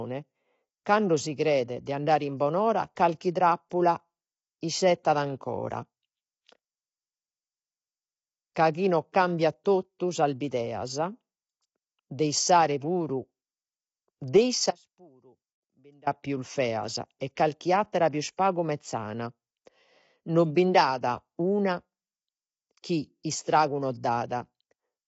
cando si cret de andare in bonora carchi trappula isettat ancora, ca chi nos cambiat totu sas bideas de puru, de issas pius feas e calchi attera pius pagu mezzana, no bind'at una chi istragu no dat